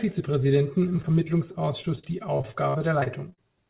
Vizepräsidenten im Vermittlungsausschuss die Aufgabe der Leitung.